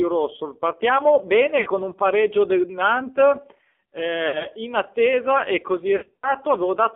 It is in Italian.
rosso. Partiamo bene con un pareggio del Nantes eh, in attesa e così è stato. Avevo dato